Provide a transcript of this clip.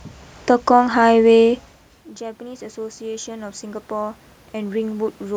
Tekong Highway Japanese Association of Singapore and Ringwood Road